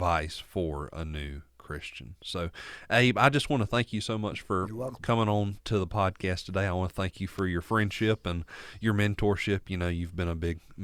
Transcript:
advice for a new Christian. So, Abe, I just want to thank you so much for coming on to the podcast today. I want to thank you for your friendship and your mentorship. You know, you've been a big